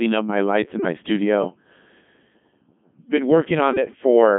up my lights in my studio. Been working on it for